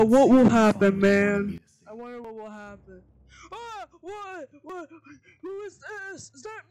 what will happen, man? I wonder what will happen. Ah! What? What? Who is this? Is that